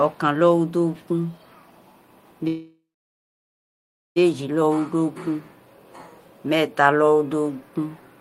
meji-le-onidogun meeta-le-orudigun